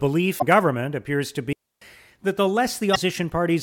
belief government appears to be that the less the opposition parties